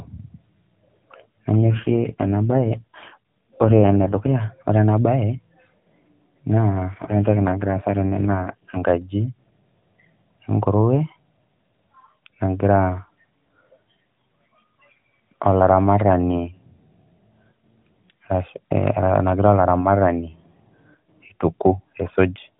sababu nanyorie ena mbae ore ene dukuya naa ore ena mbae naa ore entoki nagira asaa tene naa enkji enkurwe nagira oloramatani aituku